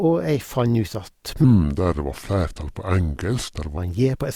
Og jeg fant ut at, hm, der det var flertall på engelsk, der var en j på